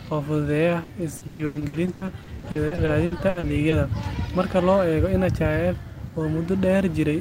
oo fududeynaya isdiiwaangelinta iyo raadinta adeegyada. Marka loo eego NHIF, oo muddo dheer jiray,